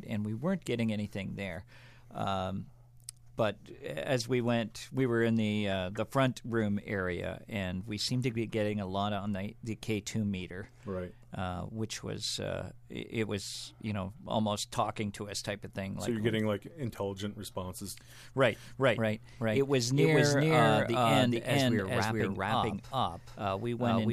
and we weren't getting anything there. Um, but eh, as we went, we were in the uh, the front room area, and we seemed to be getting a lot on the the K two meter, right? Uh, which was uh, it was you know almost talking to us type of thing. Like, so you're getting like intelligent responses, right? Right. It was near uh, the end as we were wrapping up uh, we went